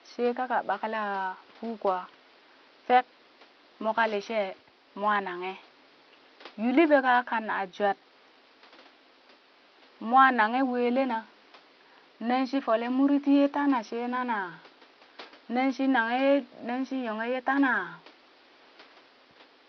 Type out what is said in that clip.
shee ka ka ɓakla fuu kwaa fek moka lishee mo nanghe yuu liɓee ka kan aa jwat mwa nanghe welena nan shi folee mori tii yee tana she nanaa nan shi nanghe nanshi nyonghe ye tanaa,